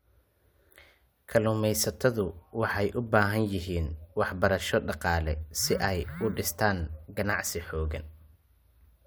Kalluumaysatadu waxay u baahan yihiin waxbarasho dhaqaale si ay u dhistaan ??ganacsi xooggan.